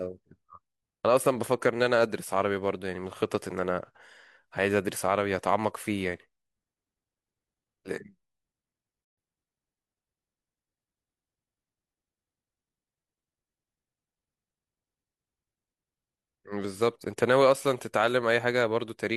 انا اصلا بفكر ان انا ادرس عربي برضو يعني من الخطط ان انا عايز ادرس عربي اتعمق فيه يعني لأن- بالظبط انت ناوي اصلا تتعلم اي حاجة برضو تاريخ